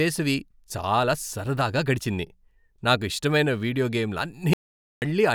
వేసవి చాలా సరదాగా గడిచింది. నాకు ఇష్టమైన వీడియో గేమ్లన్నీ మళ్లీ